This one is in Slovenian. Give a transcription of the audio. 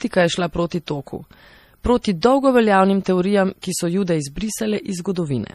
je šla proti toku, proti dolgo veljavnim teorijam, ki so Jude izbrisale iz zgodovine.